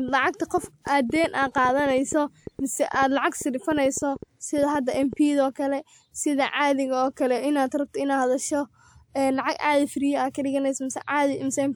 lacag oo deen ad qadaneyso mise lacag saraifaneyso sida hada mbda oo kale sida caadiga oo kale inad rabtid inad hadasho ee lacag caadi [csfree ad kadhiganeyso mise caadi mise